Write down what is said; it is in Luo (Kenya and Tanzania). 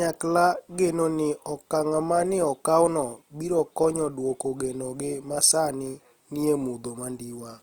kaniyakla geno nii okanig' ma ni e okawno biro koniy duoko geno gi ma sanii niie mudho manidiwa.